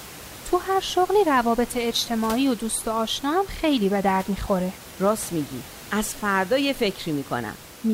تو هر شغلی روابط اجتماعی و دوست و آشنا هم خیلی به درد میخوره راست میگی از فردا یه فکری میکنم